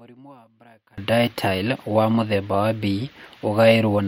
Mũrimũ wa brachydactyly wa mũthemba wa B ũgaĩrũo